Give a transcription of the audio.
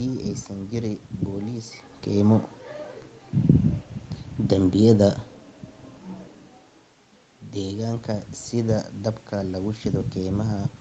haddii aysan jirin boolis keymo, dambiyada deegaanka sida dabka lagu shido keymaha,